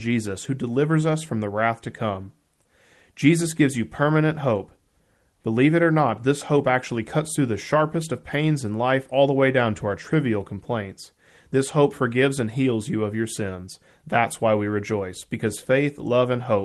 Jesus, who delivers us from the wrath to come. Jesus gives you permanent hope. Believe it or not, this hope actually cuts through the sharpest of pains in life all the way down to our trivial complaints. This hope forgives and heals you of your sins. That's why we rejoice, because faith, love, and hope